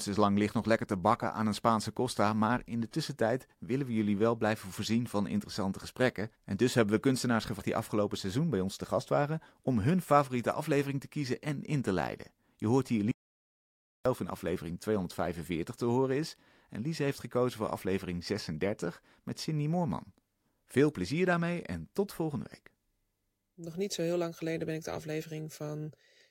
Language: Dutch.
is Lang ligt nog lekker te bakken aan een Spaanse Costa, maar in de tussentijd willen we jullie wel blijven voorzien van interessante gesprekken. En dus hebben we kunstenaars gevraagd die afgelopen seizoen bij ons te gast waren om hun favoriete aflevering te kiezen en in te leiden. Je hoort hier Lise zelf in aflevering 245 te horen is. En Lise heeft gekozen voor aflevering 36 met Cindy Moorman. Veel plezier daarmee en tot volgende week. Nog niet zo heel lang geleden ben ik de aflevering van